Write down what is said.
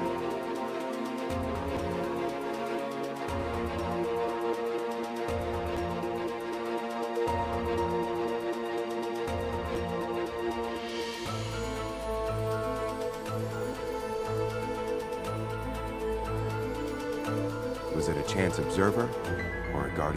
Was it a chance observer or a guardian